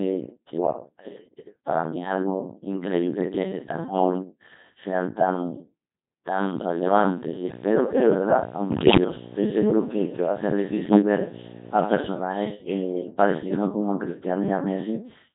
que, que wow, eh, para mí es algo increíble que desde tan joven sean tan, tan relevantes. Y espero que de verdad, aunque yo estoy seguro que, que va a ser difícil ver a personajes eh, parecidos a como a Cristiano y a Messi,